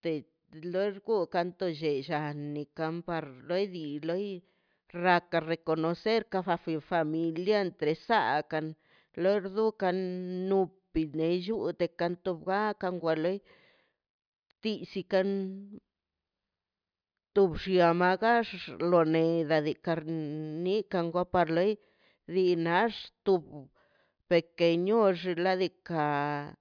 Te lor gugan te lle llan ni kan par lodi di loi rraka reconocera fa familia tresaakan lor dukan nu pilellu te kanto ga wa loi tiisi kan to bxi aman gax lo leida nekan nen nikan wa par loi li nax to pequeño xnaꞌ diikaꞌ